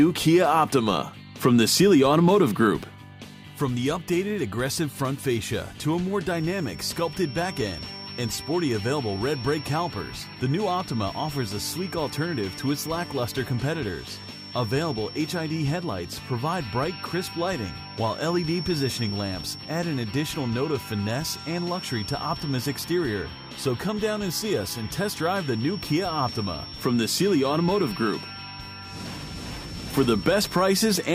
new Kia Optima from the Seelye Automotive Group. From the updated aggressive front fascia to a more dynamic sculpted back end and sporty available red brake calipers, the new Optima offers a sleek alternative to its lackluster competitors. Available HID headlights provide bright, crisp lighting, while LED positioning lamps add an additional note of finesse and luxury to Optima's exterior. So come down and see us and test drive the new Kia Optima from the Seelye Automotive Group. For the best prices